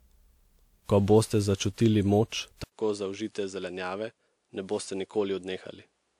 Ko boste začutili moč tako zaužite zelenjave, ne boste nikoli odnehali.